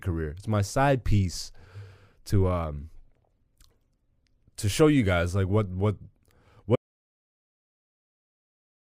career, it's my side piece to um, to show you guys like what what what